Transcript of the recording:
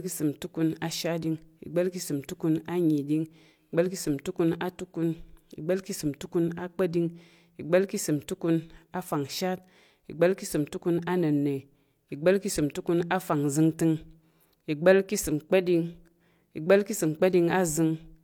ka̱ ìsəm tukun ashatɗing, ìgbá̱l ka̱ ìsəm tukun annəɗing, ìgbá̱l ka̱ ìsəm tukun atukun, ìgbá̱l ka̱ ìsəm tukun akpa̱ɗing, ìgbá̱l ka̱ ìsəm tukun afangshat, ìgbá̱l ka̱ ìsəm tukun annəna̱, ìgbá̱l ka̱ ìsəm tukun afangzəngtəng, ìgbá̱l ka̱ ìsəm kpa̱ɗing, ìgbá̱l ka̱ ìsəm kpa̱ɗing azəng,